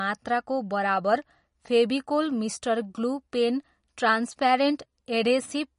मात्राको बराबर Fevicol mister glue pen transparent adhesive